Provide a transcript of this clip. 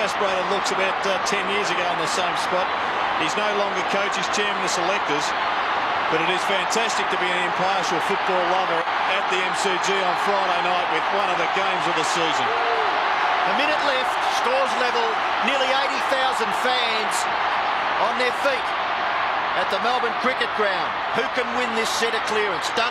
exasperated looks about uh, 10 years ago on the same spot. He's no longer coach, he's chairman of selectors. But it is fantastic to be an impartial football lover at the MCG on Friday night with one of the games of the season. A minute left, scores level, nearly 80,000 fans on their feet at the Melbourne Cricket Ground. Who can win this set of clearance?